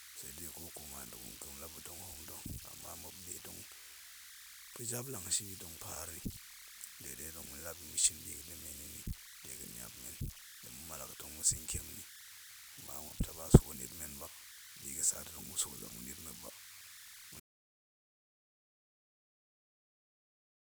tse dei ko kuma nda̱ gurum ga̱kem la nɗe tong hoom ta̱ ama muop nɗe tong pa̱ jap lang ship yi tong paar nnie ɗe ɗe lang tong ma̱lap yi ma̱shin baiga̱ɗemen yi nni, dega̱ niap men, ɗema̱ mallak yi tong ma̱ sa̱ntiem yinni, kuma muop taɓa swo nietmen ba, bi ga̱ sata̱ tong ma̱suu tong ma̱niet muop ba, ma̱nleng